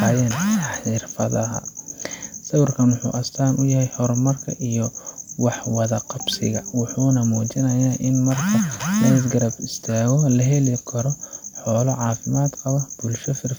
lahaayeen xirfadlaha. Sawirkan wuxuu astaan u yahay horumar iyo wax wada qabsiga, wuxuuna muujinayaa in marka la is garab istaago, la heli karo xoolo caafimaad qaba, bulsho